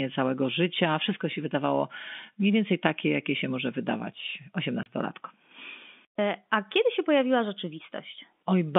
całego życia. Wszystko się wydawało mniej więcej takie, jakie się może wydawać osiemnastolatkom. E, a kiedy się pojawiła rzeczywistość? Oj,